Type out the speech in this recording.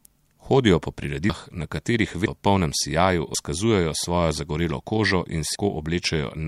Hodijo po prireditvah, na katerih v polnem sijaju, razkazujejo svojo zagorelo kožo in si lahko oblečejo